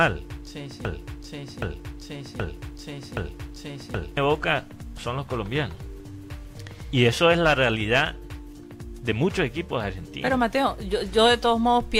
mal. Sí, sí. Boca son los colombianos. Y eso es la realidad de muchos equipos argentinos. Pero Mateo, yo, de todos modos